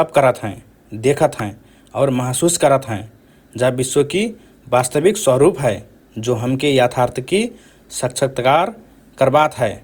करत हएँ, देखत हएँ और महसुस करत हएँ । जा विश्वकि वास्तविक स्वरुप हए जो हमके यथार्थकि साक्षात्कार करबात हए